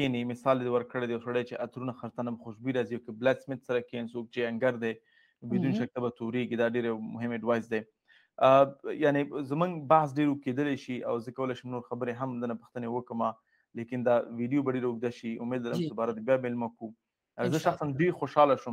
کینی مثال دی ورکړی دی سړی چې اترونه خرتنم خوشبو راځي او بلډ سمټ سره کین څوک چې انګر دی بدون شک ته توريږي دا ډیره مهم اډوایس دی یعنی زمون بعض ډیرو کېدل شي او زه کولای شم نور خبره هم د پښتنې وکم لیکن دا ویډیو بډې روګد شي امید لرم چې دوباره بیا ملمکو زه شخصا ډیر خوشاله شوم